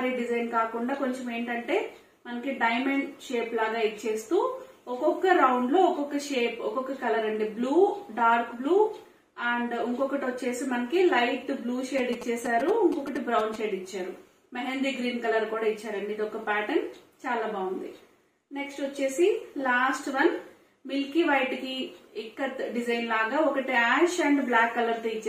design కాకుండా కొంచెం ఏంటంటే మనకి డైమండ్ షేప్ లాగా ఇచ్చేస్తూ ఒక్కొక్క రౌండ్ లో ఒక్కొక్క షేప్ ఒక్కొక్క కలర్ అండి బ్లూ డార్క్ బ్లూ అండ్ ఇంకొకటి వచ్చేసి మనకి లైట్ బ్లూ షేడ్ ఇచ్చేసారు ఇంకొకటి బ్రౌన్ షేడ్ ఇచ్చారు మెహందీ గ్రీన్ కలర్ కూడా ఇచ్చారండి ఇది ఒక ప్యాటర్న్ చాలా బాగుంది నెక్స్ట్ వచ్చేసి లాస్ట్ వన్ మిల్కీ వైట్ కి ఇక్కత్ డిజైన్ లాగా ఒకటి యాష్ అండ్ బ్లాక్ కలర్ తో